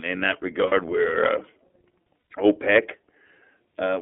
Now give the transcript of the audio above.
in that regard, where uh, OPEC uh,